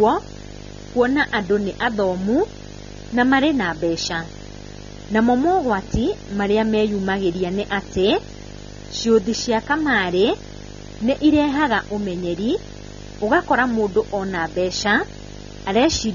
kũona andũ nĩ athomũ na marĩ na mbeca namo mogwati marĩa meyũmagĩrĩa nĩ atĩ ciothi cia kamarĩ nĩirehaga ũmenyerĩ ũgakora mũndũ ona mbeca areciria